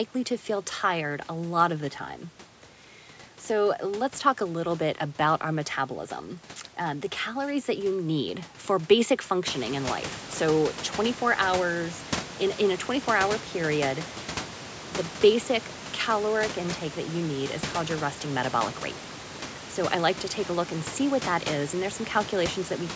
likely to feel tired a lot of the time. So, let's talk a little bit about our metabolism. Um, the calories that you need for basic functioning in life. So, 24 hours, in, in a 24 hour period, the basic caloric intake that you need is called your resting metabolic rate. So, I like to take a look and see what that is. And there's some calculations that we